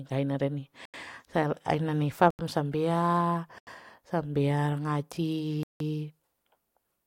nggahi na reni aina nefam sambea sambear ngaji